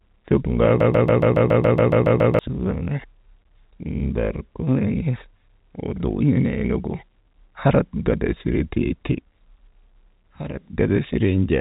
N̰amuk yak almaŋnu kaa too waŋ n̰amuk deetaŋ, aasuta wuri awirik tiigu ti neri kolii nenee kan n̰a yaŋnu nduu nenen yow aa ndirtee ti, laakin mii kaŋ yak wey aa ondorŋok waagu lutoo tindriyar waŋ andaka andan ti zin jaa